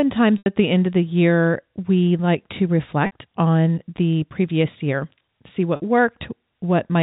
Oftentimes at the end of the year, we like to reflect on the previous year, see what worked, what might